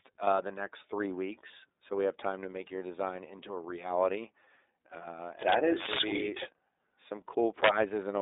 uh, the next three weeks. So we have time to make your design into a reality. Uh, that is sweet. Some cool prizes and